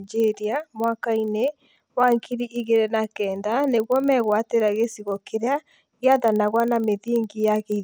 Nigeria mwaka-inĩ wa ngiri igĩrĩ na kenda nĩguo megwatĩre gĩcigo kĩrĩa gĩathanagwo na mĩthingi ya